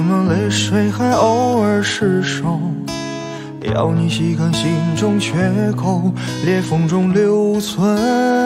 么泪水还偶尔失守？要你细看心中缺口，裂缝中留存。